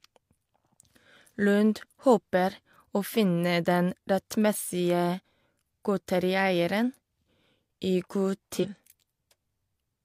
Lund håper å finne den rettmessige godterieieren i god